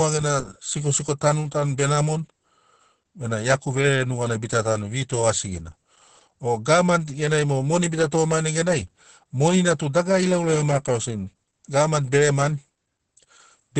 gena sikosiko tanutanu be namoni benamo iaku verereai nuganai bita tanuni vito asigina o gavamani genai mo moni bita tugamagini neganai moni na tu dagara ilau ilau ema rakarosini gavamani be lemani